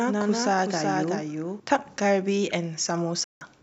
Nanakusa Gayu Dak Galbi and Samosa